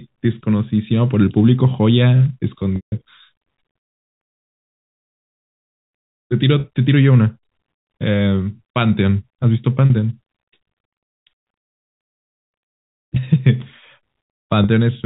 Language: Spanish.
desconocidísima por el público, joya escondida. Te tiro, te tiro yo una. Eh, Pantheon. ¿Has visto Pantheon? Pantheon es